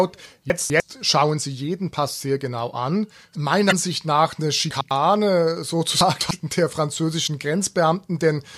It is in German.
Jetzt schauen sie jeden Pass sehr genau an. Meiner Ansicht nach eine Schikane sozusagen der französischen Grenzbeamten, denn